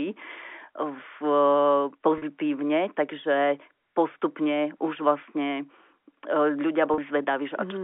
Uh, v, eh, pozitívne, takže postupne už vlastne eh, ľudia boli zvedaví, že a čo mhm.